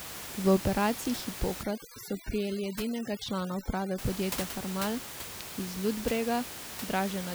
V operaciji Hipokrat so prijeli edinega člana uprave podjetja Farmal iz Ludbrega, Dražena